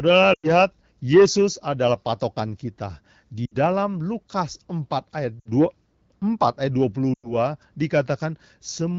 Saudara lihat Yesus adalah patokan kita. Di dalam Lukas 4 ayat 2, 4 ayat 22 dikatakan semua